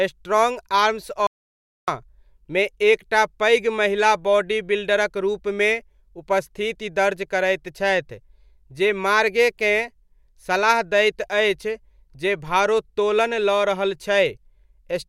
'strong arms मा' मे एक टा पैघ महिला बॉडी बिल्डरक रूपमे उपस्थिति दर्ज करैत छथि, जे मार्गेकेँ सलाह दैत अछि, जे भारोत्तोलन लऽ रहल छै,